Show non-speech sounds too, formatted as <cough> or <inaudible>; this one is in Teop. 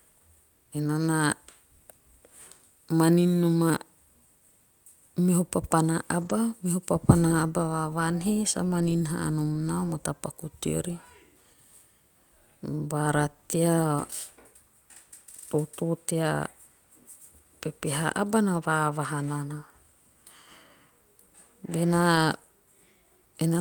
Enaa na manin nom o meho papana aba. meho papana aba va vaan he sa manin haa nom naa o matapaku teori. Boara tea toto tea pepeha aba na vaavaha nana. Bena <hesitation> enaa